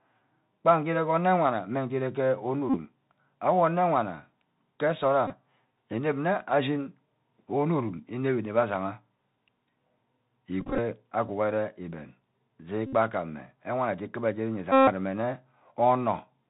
gbang ge ire ke anrrwana wor nge ireke onurum. awir ene-wana ge-nsort ha inep-nne ashin onurum inep-inep asugha ashiha igwe aguhure igben sei ikpa gameh wor anug aje kuba iwe, iremene onor